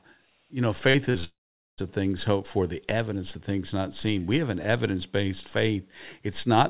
You know, faith is of things hoped for, the evidence of things not seen. We have an evidence based faith. It's not